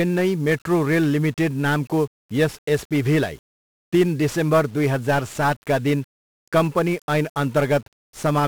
Chennai metro rail limited' नामको यस एसपिभीलाई तिन डिसेम्बर दुई हजार सातका दिन कम्पनी ऐनअन्तर्गत